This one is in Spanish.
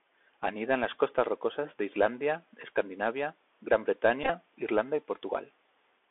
Anida en las costas rocosas de Islandia, Escandinavia, Gran Bretaña, Irlanda y Portugal.